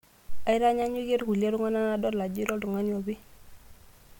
Aitanyanyukie irkulie tung'anak natum ajo ira oltung'ani opi .